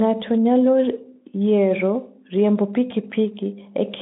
Ng'ato nyalo yiero riembo pikipiki e